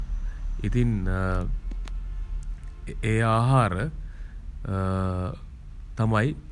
ඉතින් ඒ ආහාර තමයි